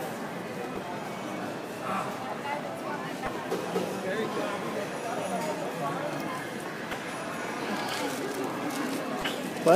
Bless